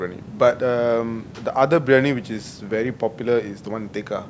really but um the other Briyani which is very popular is to want at Tekka